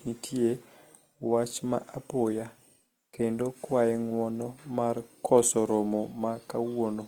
nitie wach ma apoya kendo kwaye ng'uono mar koso romo ma kawuono